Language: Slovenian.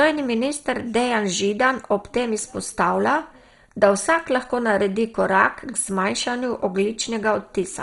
Pristojni minister Dejan Židan ob tem izpostavlja, da vsak lahko naredi korak k zmanjšanju ogljičnega odtisa.